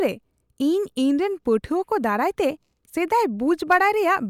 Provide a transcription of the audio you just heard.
ᱤᱧ ᱤᱧᱨᱮᱱ ᱯᱟᱹᱴᱷᱩᱣᱟᱹ ᱠᱚ ᱫᱟᱨᱟᱭ ᱛᱮ ᱥᱮᱫᱟᱭ ᱵᱩᱡ ᱵᱟᱰᱟᱭ ᱨᱮᱭᱟᱜ